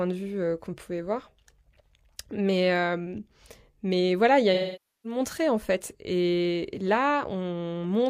de vue qu'on pouvait voir. Mais mais voilà, il y a montrer en fait. Et là, on